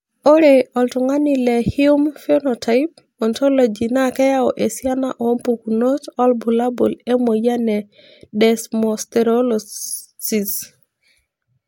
ore oltungani e humn phenotype Ontology na keyau esiana epukunoto olbulabul emoyian e Desmosterolosis.